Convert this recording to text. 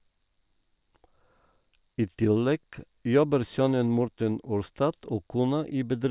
I tillegg jobber sønnen Morten Orstad og kona i